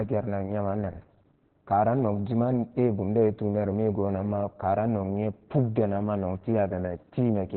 geranan nyaman karan nok jima e bumden i tuun meru megoonan karan nok nyen puk denanma nok tiyabeme time ke